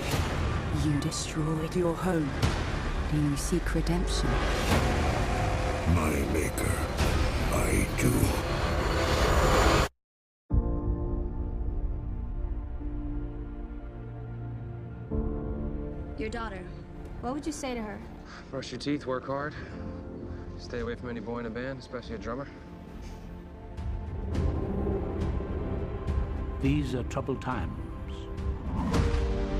you destroyed your home. Do you seek redemption? My maker, I do. Your daughter, what would you say to her? Brush your teeth, work hard. Stay away from any boy in a band, especially a drummer. These are troubled times.